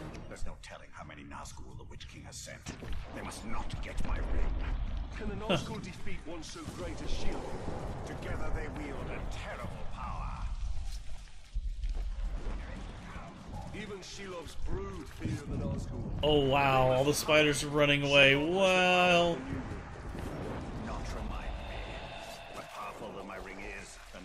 There's no telling how many Nazgul the Witch King has sent. They must not get my ring. Can the Nazgul defeat one so great as Shelob? Together they wield a terrible Even brood fear the Nazgul. Oh wow, all the spiders are running away. Well. Not from my powerful though my ring is, the